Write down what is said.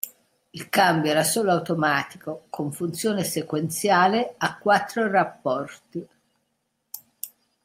Il cambio era solo automatico con funzione sequenziale a quattro rapporti.